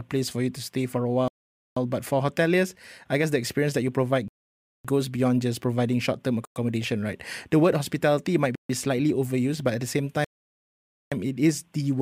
place for you to stay for a while, but for hoteliers, I guess the experience that you provide goes beyond just providing short-term accommodation, right? The word hospitality might be slightly overused, but at the same time, it is the